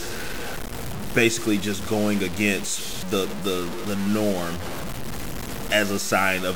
basically just going against the the the norm as a sign of